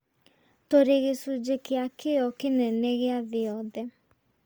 Tũrĩ gĩcunjĩ kĩa kĩyo kĩnene gĩa thĩ yothe.